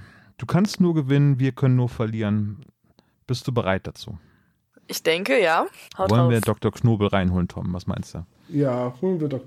du kannst nur gewinnen, wir können nur verlieren. Bist du bereit dazu? Ich denke, ja. Haut Wollen auf. wir Dr. Knobel reinholen, Tom? Was meinst du? Ja, holen wir Dr.